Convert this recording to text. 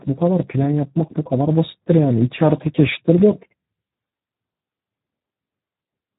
bu kadar plan yapmak bu kadar basittir yani. iki artı 2 eşittir 4.